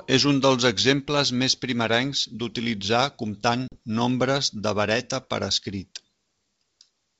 és un dels exemples més primerencs d'utilitzar comptant nombres de vareta per escrit.